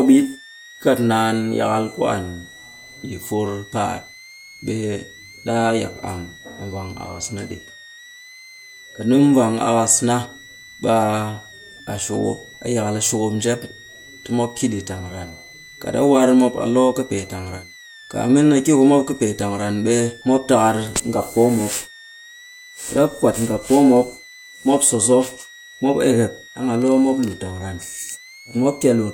ɓit kat naan yakal ku an, yi fur paat, ɓe ɗaa yak am a vwang akas na ɗi. Kat ni mu vwang akas na, ɓe a-a shukup, a yakal. a shukup njep ti mop ki ɗi tang ran. Kat a war mop a loo kɨpee tang ran, kaamin a ki ku mop kɨpee tang ran ɓe mop takar ngappoo. mop. Kat a kwat ngappoo mop, mop so so, mop ekep. Ɗang a loo mop l tang ran. Kat mop kia lu